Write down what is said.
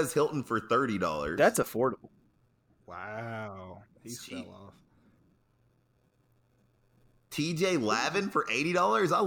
Hilton for thirty dollars? That's affordable. Wow, he fell off. TJ Lavin for eighty dollars. I